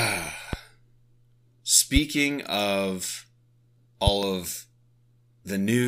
Uh, speaking of all of the